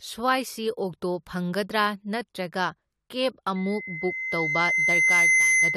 ꯁ꯭ꯋꯥꯏꯁꯤ ꯑꯣꯛꯇꯣ ꯐꯪꯒꯗ꯭ꯔꯥ? ꯅꯇ꯭ꯔꯒ ꯀꯦꯞ ꯑꯃꯨꯛ ꯕꯨꯛ ꯇꯧꯕ ꯗꯔꯀꯥꯔ ꯇꯥꯒꯗ꯭ꯔꯥ?